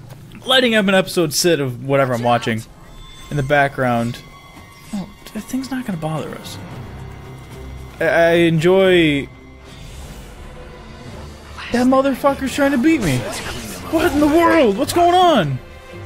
letting up an episode sit of whatever Watch I'm watching out. in the background. Oh, that thing's not going to bother us. I enjoy... That motherfucker's trying to beat me. What in the world? What's going on?